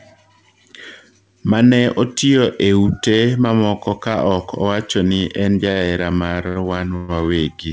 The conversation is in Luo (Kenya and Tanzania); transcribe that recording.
Ma ne otiyo e ute mamoko ka ok owachoni en jahera mar wan wawegi.